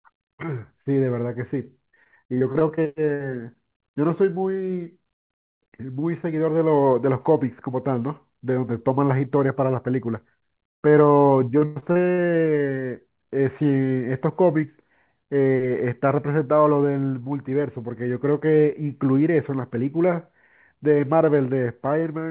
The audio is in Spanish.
sí, de verdad que sí. Y yo creo que eh, yo no soy muy, muy seguidor de, lo- de los cómics como tal, ¿no? De donde toman las historias para las películas. Pero yo no sé eh, si estos cómics eh, está representado lo del multiverso, porque yo creo que incluir eso en las películas de Marvel, de Spider-Man,